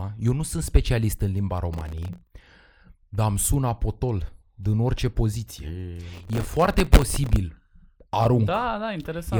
eu nu sunt specialist în limba romanii, dar îmi sună potol din orice poziție. E, e foarte posibil arunc. Da, da, interesant.